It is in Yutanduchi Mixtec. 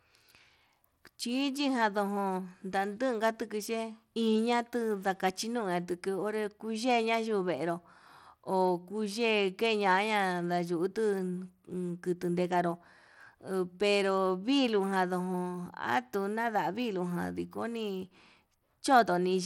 Chichijan ndojon naduka tukuye, iñatuu ndakechiñua onré kuyeña yuvenró okuyee keñaña yutu unku ndakaro, uu pero viluu jan ndo'o atunada vilujan nikoni choto